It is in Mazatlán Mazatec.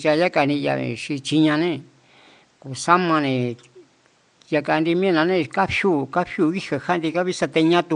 yaka ni'yabine̱ xi chinieanee̱ ku̱ sá mane̱ yaka indi míée̱nanée̱ káfíóu̱ káfíóu̱ kíkje̱e kjandie kábísateñá